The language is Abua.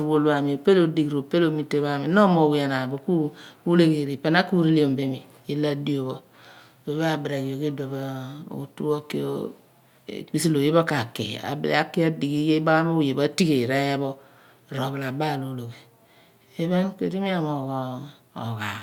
aruwol ami, opel odigh aami, r'opel omite pho aami na omoogh we enaan bin ku ulegheri ipe na ko ureleom bo iimi ilo adio pho oye pho aabereghi yogh, otu oki ekpisi di awe pho k'oki aki adighi yogh iibaghi pho oye phe ro ophalabaal ologhi iphen ku edi mi amoogh oghaaph